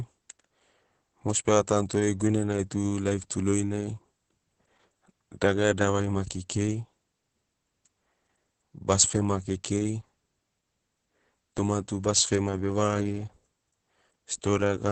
mosibi ai gatanu to goi guinenai tu laif tu lorinai dagara davari maki kei bas fe maki kei toma bas fe ma bevarage stoa gani